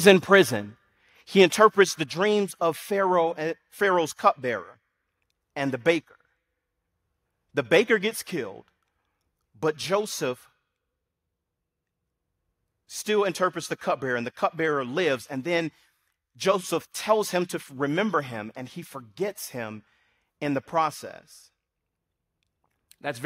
in prison, he interprets the dreams of Pharaoh, eh, Pharaoh's cupbearer and the baker. The baker gets killed, but Joseph still interprets the cupbearer, and the cupbearer lives. And then Joseph tells him to remember him, and he forgets him in the process. That's